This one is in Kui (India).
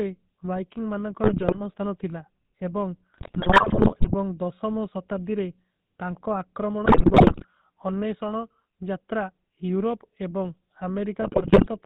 ଵାଇକିଂଗ ମନନକର ଜନ୍ମସ୍ତନ ଥିଲା ଏବଂଗ ନୌମୋ ଏବଂଗ ଦୋସମୋ। ସତବ୍ଦୀରେ ତାଂକୋ ଅକ୍ରମନୋ ଏବଂଗ ଅନ୍ମେଶନୋ ଜତ୍ରା ଯୂରୋପ ଏବଂଗ। ଅମେରିକା ପରଜନ ତୋ